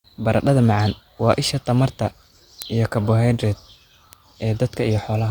Baradhada macaan: Waa isha tamarta iyo karbohaydrayt ee dadka iyo xoolaha.